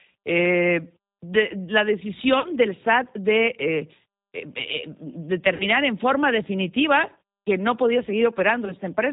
la decisión del SAT de determinar en forma definitiva que no podía seguir operando esta empresa.